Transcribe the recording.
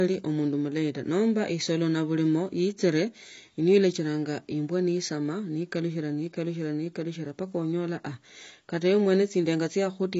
omundu omulayi nomba isolo na bulima ichile ni la chiranga imbwa nisama nikhalukhila, nikhalukhila mpaka onyola aah kata mwene chinyanga chiakhakhitila